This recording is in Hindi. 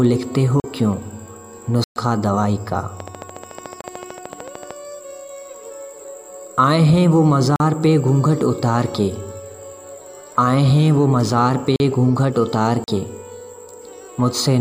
लिखते हो क्यों नुस्खा दवाई का आए हैं वो मज़ार पे घूंघट उतार के आए हैं वो मज़ार पे घूंघट उतार के मुझसे